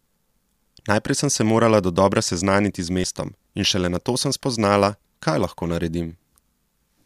Najprej sem se morala dodobra seznaniti z mestom in šele nato sem spoznala, kaj lahko naredim.